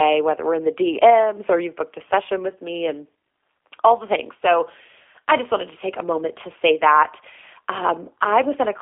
whether we're in the DMs or you've booked a session with me and all the things. So I just wanted to take a moment to say that. Um, I was in a